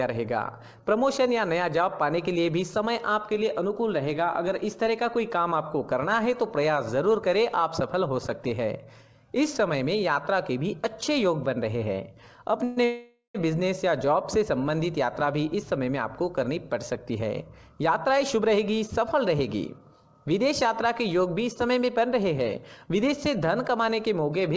रहेगा प्रमोशन या नया जॉब पाने के लिए भी समय आपके लिए अनुकूल रहेगा अगर इस तरह का कोई काम आपको करना है तो प्रयास ज़रूर करें आप सफल हो सकते हैं इस समय में यात्रा के भी अच्छे योग बन रहे हैं अपने बिजनेस या जॉब से संबंधित यात्रा भी इस समय में आपको करनी पड़ सकती है यात्राएं शुभ रहेगी सफल रहेगी विदेश यात्रा के योग भी इस समय में बन रहे हैं विदेश से धन कमाने के मौके भी